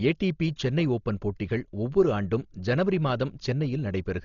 ATP Chennai open போட்டிகள் ஒவ்வொரு ஆண்டும் ஜனவரி மாதம் சென்னையில் நடைபெறுகிறது.